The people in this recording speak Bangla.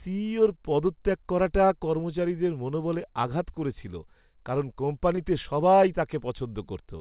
সিইওর পদত্যাগ করাটা কর্মচারীদের মনোবলে আঘাত করেছিল, কারণ কোম্পানিতে সবাই তাঁকে পছন্দ করত।